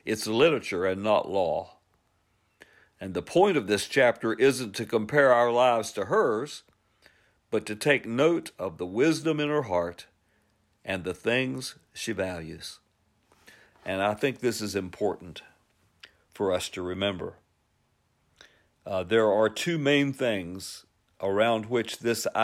it's literature and not law. And the point of this chapter isn't to compare our lives to hers, but to take note of the wisdom in her heart and the things she values. And I think this is important for us to remember. Uh, there are two main things around which this